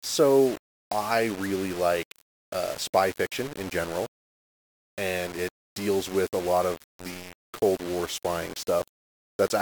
So I really like uh, spy fiction in general, and it deals with a lot of the Cold War spying stuff. That's